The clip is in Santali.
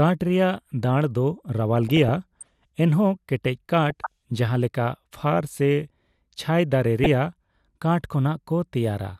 ᱠᱟᱴᱷ ᱨᱮᱭᱟᱜ ᱫᱟᱬ ᱫᱚ ᱨᱟᱣᱟᱞ ᱜᱮᱭᱟ ᱮᱱᱦᱚᱸ ᱠᱮᱴᱮᱡ ᱠᱟᱴᱷ, ᱡᱟᱦᱟᱸᱞᱮᱠᱟ ᱯᱷᱟᱨ ᱥᱮ ᱪᱷᱟᱭ ᱫᱟᱨᱮ ᱨᱮᱭᱟᱜ ᱠᱟᱴᱷ ᱠᱷᱚᱱᱟᱜ ᱠᱚ ᱛᱮᱭᱟᱨᱟ ᱾